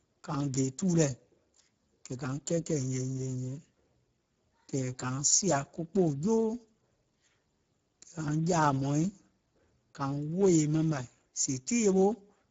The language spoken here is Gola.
kȧuŋ gè tùu lɛ̀, kɛ̀ kȧuŋ kɛɛkɛ̀ɛ̀ nyɛ̀ɛ̀ nyɛ̀ɛ̀ nyɛ̀ɛ̀, kɛ̀ kȧuŋ siȧ ko kpoò joo kàuŋ jȧȧ hmɔ̀ɔ̀iŋ kȧuŋ wòòyè maŋ mȧì, sèè tii yeweo